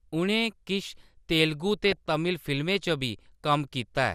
उʼनें किश तेलुगु ते तमिल फ़िल्में च बी कम्म कीता